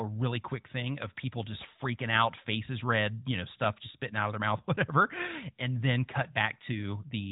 a really quick thing of people just freaking out, faces red, you know, stuff just spitting out of their mouth, whatever. And then cut back to the